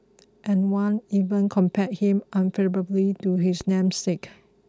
and one even compared him unfavourably to his namesake